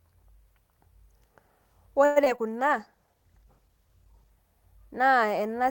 ore kuna naa